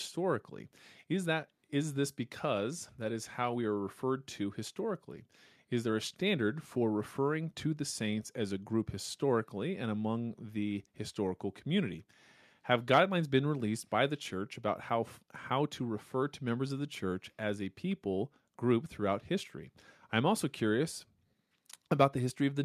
historically. Is that is this because that is how we are referred to historically? Is there a standard for referring to the saints as a group historically and among the historical community? Have guidelines been released by the church about how how to refer to members of the church as a people group throughout history? I'm also curious about the history of the